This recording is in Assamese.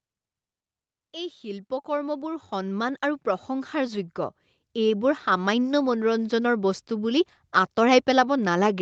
এই শিল্পকৰ্মবোৰ সন্মান আৰু প্ৰশংসাৰ যোগ্য, এইবোৰ সামান্য মনোৰঞ্জনৰ বস্তু বুলি আঁতৰাই পেলাব নালাগে।